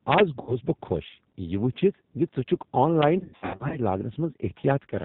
از بہ خوش یہ وچھِتھ زِ ژٕ چھکھ آن لاین سرمایہ لاگنس منز احتیاط کران۔